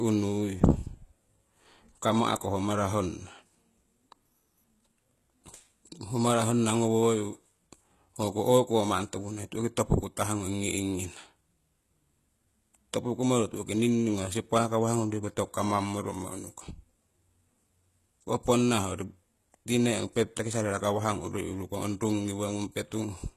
unuyu kama'ko ho mara honna, ho mara honna ngowoyu ho ko o'ko manni toku noi tu'ki topukutah ngung ongi ingngina, topuku moruro ho ningning ho sipakawah ngung riku manni toku kamangmorumo unukong ho koh ponna hoyori tineh hoyori petu tokisamo urui urukong ong rungiwo ngung petu ngung.